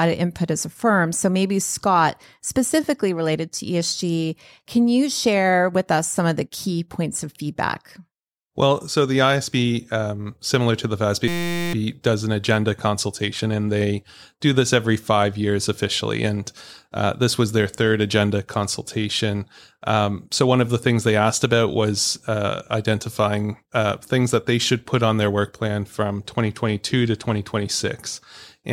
input as a firm. So maybe Scott, specifically related to ESG, can you share with us some of the key points of feedback? Well, so the IASB, um, similar to the FASB, IASB does an agenda consultation, and they do this every five years officially. And uh, this was their third agenda consultation. Um, so one of the things they asked about was uh, identifying uh, things that they should put on their work plan from 2022 to 2026.